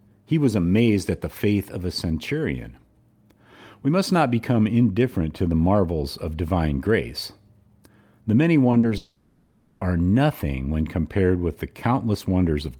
he was amazed at the faith of a centurion. We must not become indifferent to the marvels of divine grace. The many wonders are nothing when compared with the countless wonders of